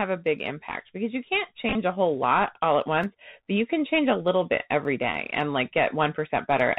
have a big impact because you can't change a whole lot all at once, but you can change a little bit every day and like get 1% better